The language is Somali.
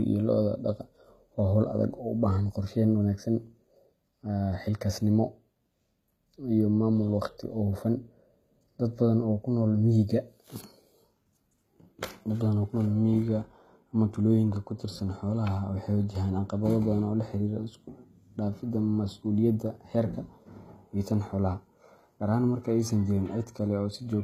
iyo lo'da daaqa waa hawl adag oo u baahan qorsheyn wanaagsan, xilkasnimo, iyo maamul waqti oo hufan. Dad badan oo ku nool miyiga ama tuulooyinka ku tiirsan xoolaha waxay wajahayaan caqabado badan oo la xiriira isku dhafidda mas’uuliyadda reerka iyo tan xoolaha, gaar ahaan marka aysan jirin cid kale oo si